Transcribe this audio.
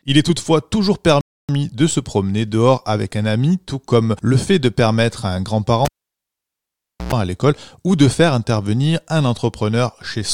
Il est toutefois toujours permis de se promener dehors avec un ami, tout comme le fait de permettre à un grand-parent à l'école ou de faire intervenir un entrepreneur chez